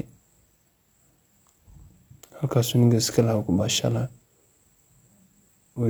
halkasi ninki iskalahay kubashaly